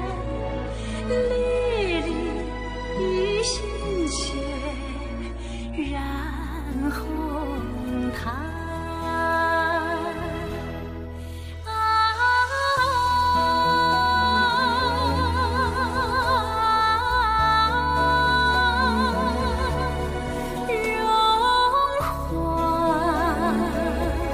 红毯。